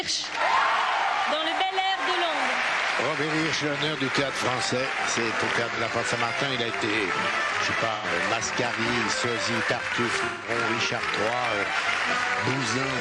Hirsch dans le Robert Hirsch, l'honneur du Théâtre français. C'est au Théâtre la Porte Saint-Martin. Il a été, je pas, Mascari, Sosie, Tartuffe, Néron, Richard III, euh, Bousin